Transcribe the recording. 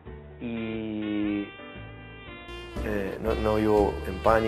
Y eh, no, vivo en pánico,